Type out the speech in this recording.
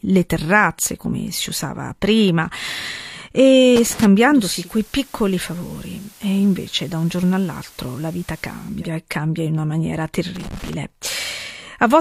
le terrazze come si usava prima e scambiandosi quei piccoli favori. E invece da un giorno all'altro la vita cambia e cambia in una maniera terribile. A